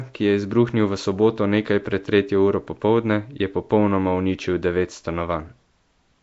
ki je izbruhnil v soboto nekaj pred tretjo uro popoldne, je popolnoma uničil devet stanovanj.